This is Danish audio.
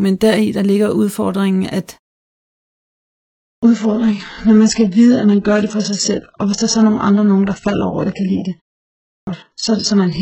men deri der ligger udfordringen, at udfordring, men man skal vide, at man gør det for sig selv, og hvis der så er nogen andre, nogen der falder over det, kan lide det, godt. Så, så er man